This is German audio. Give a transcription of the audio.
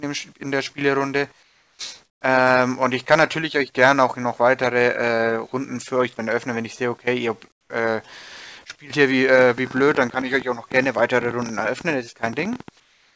dem, in der Spielerunde. Ähm, und ich kann natürlich euch gerne auch noch weitere äh, Runden für euch dann öffnen, wenn ich sehe, okay, ihr äh, spielt hier wie, äh, wie blöd, dann kann ich euch auch noch gerne weitere Runden eröffnen, das ist kein Ding.